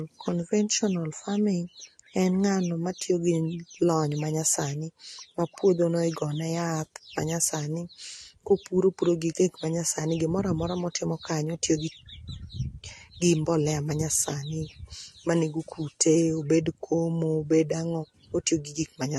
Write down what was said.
conventional farming, en ng'ano matiyo gi lony manyasani, ma puodhono igone yath manyasani, kopuro, opuro gi gik manyasani. Gimora mora motimo kanyo, otiyo gi mbolea manyasani, manego kute, obed komo, obed ang'o, otiyo gi gik